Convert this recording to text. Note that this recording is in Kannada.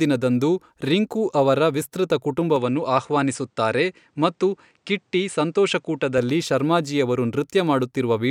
ಜನ್ಮದಿನದಂದು, ರಿಂಕು ಅವರ ವಿಸ್ತೃತ ಕುಟುಂಬವನ್ನು ಆಹ್ವಾನಿಸುತ್ತಾರೆ ಮತ್ತು ಕಿಟ್ಟಿ ಸಂತೋಷಕೂಟದಲ್ಲಿ ಶರ್ಮಾಜಿಯವರು ನೃತ್ಯ ಮಾಡುತ್ತಿರುವ